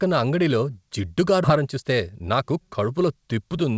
అంగడిలో జిడ్డు కారుతున్న ఆహారం చూస్తే నాకు కడుపులో తిప్పుతుంది.